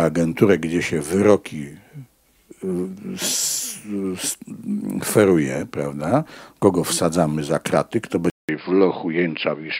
agenturę, gdzie się wyroki y, feruje, prawda? Kogo wsadzamy za kraty, kto będzie w lochu jęczał i